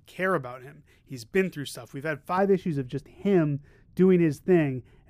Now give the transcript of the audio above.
care about him. He's been through stuff. We've had five issues of just him doing his thing,